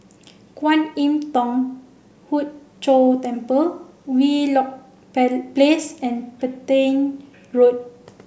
Kwan Im Thong Hood Cho Temple Wheelock Place and Petain Road